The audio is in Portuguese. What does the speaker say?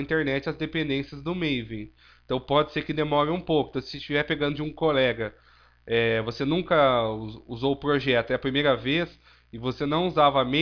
internet as dependências do Maven. Então pode ser que demore um pouco. Então, se estiver pegando de um colega, é, você nunca usou o projeto, é a primeira vez, e você não usava